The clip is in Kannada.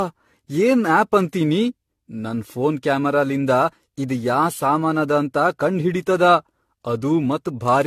ಏನ್ ಆಪ್ ಅಂತೀನಿ ನನ್ ಫೋನ್ ಕ್ಯಾಮರಾಲಿಂದ ಇದ್ ಯಾ ಸಾಮಾನದ ಅಂತ ಕಂಡ್ ಹಿಡೀತದ ಅದೂ ಮತ್ ಭಾರಿ